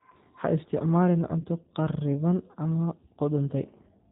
Ha isticmaalin cunto kharriban ama qudhuntay.